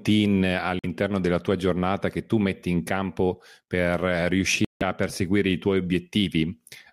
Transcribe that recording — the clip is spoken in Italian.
routine all'interno della tua giornata che tu metti in campo per riuscire a perseguire i tuoi obiettivi?